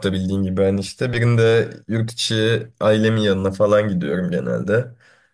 bildiğin gibi ben işte birinde yurt içi ailemin yanına falan gidiyorum genelde.